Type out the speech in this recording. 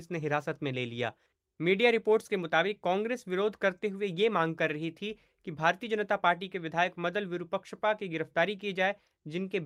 ने हिरासत में ले लिया मीडिया रिपोर्ट्स के मुताबिक कांग्रेस विरोध करते हुए ये मांग कर रही थी कि भारतीय जनता पार्टी के विधायक मदल विरूपक्षपा की गिरफ्तारी की जाए जिनके